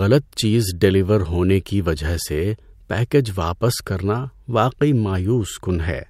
غلط چیز ڈیلیور ہونے کی وجہ سے پیکیج واپس کرنا واقعی مایوس کن ہے۔